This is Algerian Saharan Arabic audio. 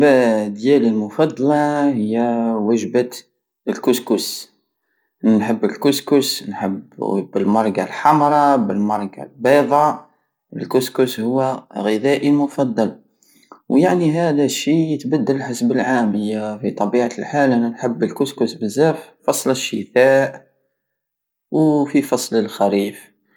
الوجبة ديالي المفضلة هي وجبة الكسكس نحب الكسكس نحبو بالمرقة الحمرة بالمرقة البيضا الكسكس هو غدائي المفضل ويعني هدا الشء يتبدل حسب العام خي في طبيعة الحال انا نحب الكسكس بزاف فصل الشتاء وفي فصل الخريف